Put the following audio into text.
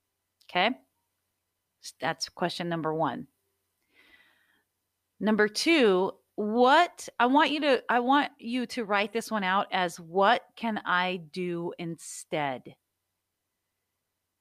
Okay. That's question number one. Number two, what I want you to I want you to write this one out as what can I do instead?